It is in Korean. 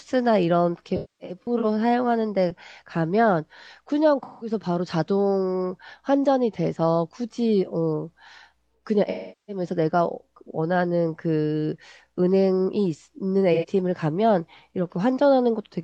토스나 이렇게 우리 앱으로 사용하는 데 가면 그냥 거기서 바로 자동 환전이 돼서 굳이 어 그냥 내가 원하는 그 은행이 있- 있는 ATM을 가면 이렇게 환전하는 것도 되게